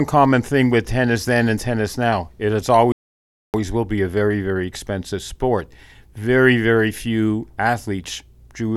common thing with tennis then and tennis now. It has always always will be a very, very expensive sport. Very, very few athletes, Jewish